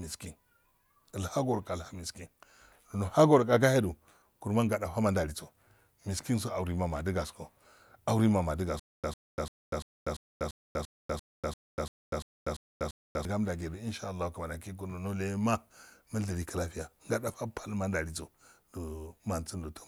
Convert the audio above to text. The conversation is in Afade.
miskininhadaroroqa nahagoroga ihe mtstoro yoro gahed koruman ngudafan daliso miskin anima madigusko aurima madasko adugamduinsha allah kani akigi kundu wolema mudelik kafiya